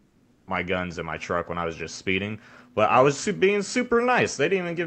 my guns in my truck when I was just speeding. But I was being super nice. They didn't even give